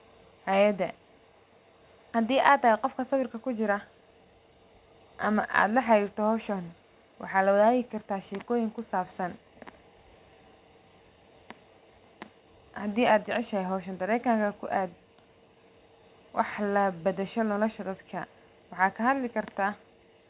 hayada, hadii aa tahay qofka sawirka kujira ama aa la xarirta hoshan waxaa lawadhagi karta shekoyin kusabsan hadii aad jeceshahay hoshan darenkaga ku ad waxaa ka hadli kartaa.